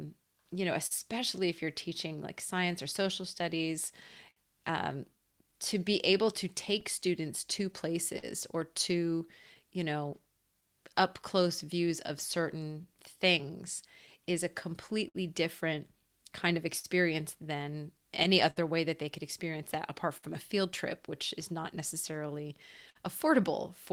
you know, especially if you're teaching like science or social studies, um, to be able to take students to places or to, you know, up close views of certain things is a completely different kind of experience than any other way that they could experience that apart from a field trip, which is not necessarily affordable